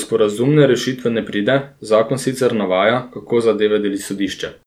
sporazumne rešitve ne pride, zakon sicer navaja, kako zadeve deli sodišče.